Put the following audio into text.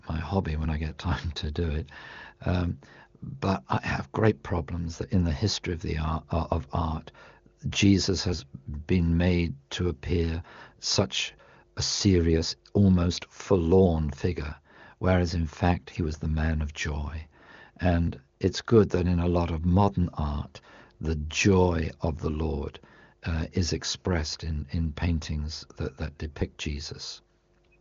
my hobby when I get time to do it. Um, but I have great problems that in the history of the art, uh, of art, Jesus has been made to appear such a serious, almost forlorn figure, whereas in fact he was the man of joy, and it's good that in a lot of modern art, the joy of the Lord uh, is expressed in, in paintings that, that depict Jesus.